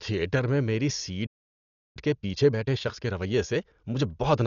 theatre میں میری seat کے پیچھے بیٹھے شخص کے رویے سے مجھے بہت